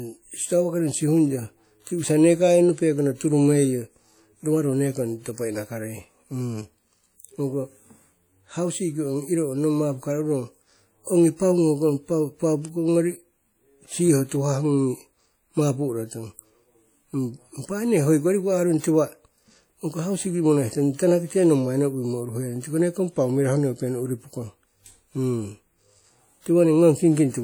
stowa koring sihungyo ti u'kisa nekayongnu pekono turumeiyo rumaru nekong topo inakarei. Hoko hausiki ong iro ong nong mapukaro ururong ongi pau ngokong, pau pau pokong ngori siho tuhah ngungi mapu'ro tong. impa ai ne hoiko riku arung tiwaa ongko hausiki monoihetong tanakite nommai noi uwimo uruherong tiko nekong pau mirahu neupinong uri pokong tiwoning ngong kingking